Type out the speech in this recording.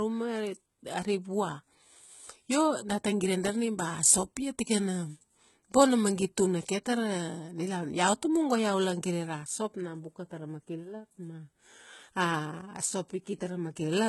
ma, airi i vua. Io, data gire darni ba a sop ia tikana bona magit tuna ke tara, nilaun. Iau tumu go iau la gire ra sop na buka tara makilalat, ma a, sop i ki tara makilalat,